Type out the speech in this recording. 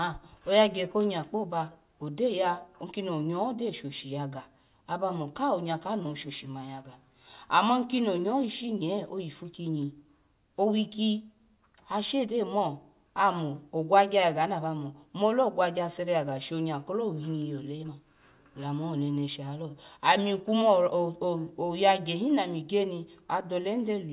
Oyagya ko ya kpoba ogyo ya ikini onyaho gyo shoshi yaga abamo kai onya kano yagani yagani ama inkono onya ishinye ogifu inyi owiki ashegyo mu oyomo ogwogwa yaga amo molo gwagwa sere dage sho nye lo winyi yole ma. Olamuho ni wonene shilalo ami kuma hoha yagyahi nami gya ni adolehi